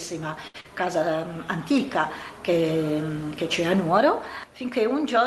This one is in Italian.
casa mm, antica che, mm, che c'è a Nuoro, finché un